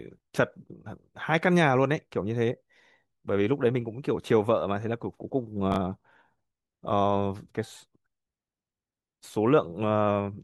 chật hai căn nhà luôn đấy kiểu như thế bởi vì lúc đấy mình cũng kiểu chiều vợ mà thế là cuối cuối cùng ờ, ờ, cái s- số lượng ờ,